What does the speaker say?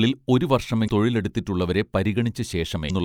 ഒരുവർഷമെങ്കിലും തൊഴിലെടുത്തിട്ടുള്ളവരെ പരിഗണിച്ച ശേഷമേ